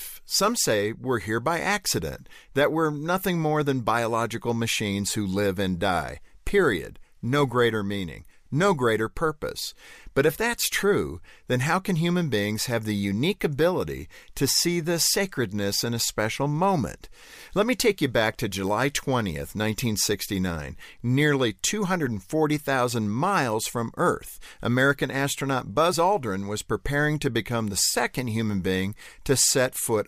Some say we're here by accident, that we're nothing more than biological machines who live and die. Period. No greater meaning no greater purpose. But if that's true, then how can human beings have the unique ability to see the sacredness in a special moment? Let me take you back to July 20th, 1969, nearly 240,000 miles from Earth. American astronaut Buzz Aldrin was preparing to become the second human being to set foot